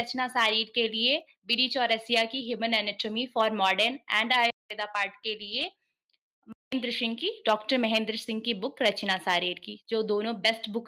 रचना शारीर के लिए बीडी चौरसिया की human anatomy for modern and Ayurveda part के लिए महेंद्र सिंह की डॉक्टर महेंद्र सिंह की बुक रचना शारीर की जो दोनों बेस्ट बुक